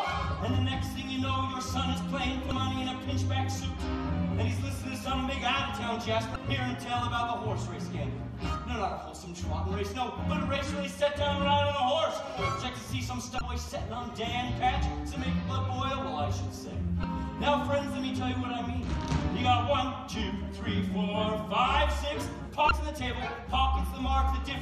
bottle. And the next thing you know, your son is playing for money in a pinchback suit. And he's listening to some big out-of-town Jasper hearing tell about the horse race game. No, not a wholesome trotting race, no, but a race where they set down and ride on a horse. Check to see some stuck-up boy setting on Dan Patch to make blood boil, well, I should say. Now, friends, let me tell you what I mean. We got one, two, three, four, five, six pockets on the table, pockets that mark the